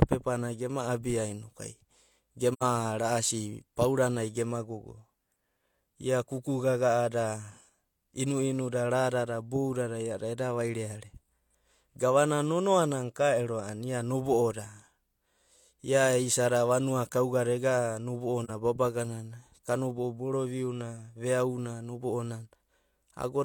pep ana gema abia noku ai gema ra’asai pawa nai gene gogo. Ia kuka gaga’a da, inu, inu do ra dada boudadai eda vairearea. Gava na nonoa na ka ero a’anana nobo’o da ia isa da vanua da kael ga da ega nobo’o na babaganana kanobo’o bolo viuna, ve’auna ago